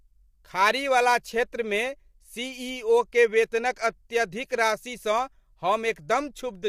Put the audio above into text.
खाड़ी वला क्षेत्रमे सीईओ के वेतनक अत्यधिक राशिसँ हम एकदम क्षुब्ध